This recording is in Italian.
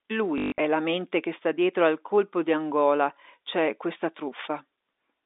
Lui è la mente che sta dietro al "colpo di Angola", cioè questa truffa.